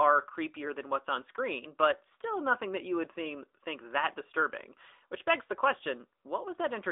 are creepier than what's on screen, but still nothing that you would think, think that disturbing. Which begs the question what was that